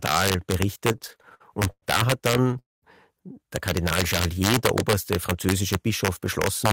Skandal berichtet. Und da hat dann der Kardinal Charlier, der oberste französische Bischof, beschlossen,